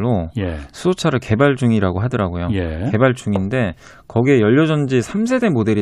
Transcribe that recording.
예. 수소차를 개발 중이라고 하더라고요. 예. 개발 중인데 거기에 연료전지 3세대 모델이